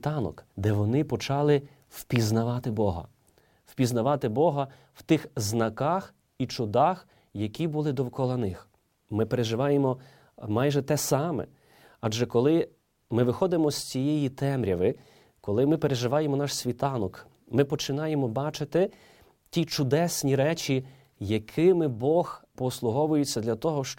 світанок, де вони почали впізнавати Бога, впізнавати Бога в тих знаках і чудах, які були довкола них. Ми переживаємо майже те саме. Адже коли ми виходимо з цієї темряви, коли ми переживаємо наш світанок, ми починаємо бачити ті чудесні речі, якими Бог послуговується для того,